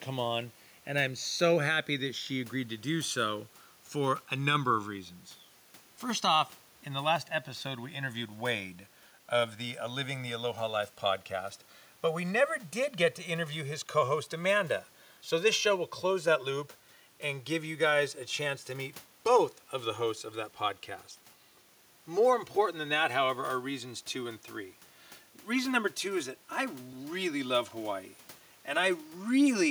come on. And I'm so happy that she agreed to do so for a number of reasons. First off, in the last episode, we interviewed Wade of the Living the Aloha Life podcast, but we never did get to interview his co host Amanda. So this show will close that loop and give you guys a chance to meet both of the hosts of that podcast. More important than that, however, are reasons two and three. Reason number two is that I really love Hawaii and I really